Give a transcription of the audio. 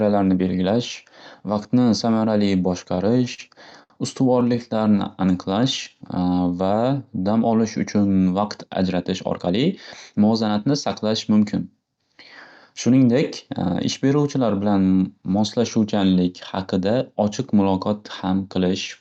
chegaralarni belgilash, vaqtni samarali boshqarish, ustivorliklarni aniqlash va dam olish uchun vaqt ajratish orqali muozanatni saqlash mumkin. Shuningdek, ish beruvchilar bilan moslashuvchanlik haqida ochiq muloqot ham qilish